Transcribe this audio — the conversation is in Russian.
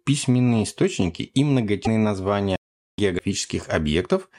письменные источники и многочисленные названия географических объектов,